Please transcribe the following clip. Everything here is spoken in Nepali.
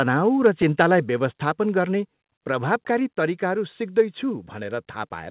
तनाउ र चिन्तालाई व्यवस्थापन गर्ने प्रभावकारी तरिकाहरू सिक्दैछु भनेर थाहा पाएर